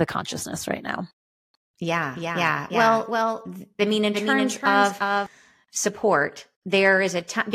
the consciousness right now. Yeah, yeah. Well, th- I mean in terms of support, there is a time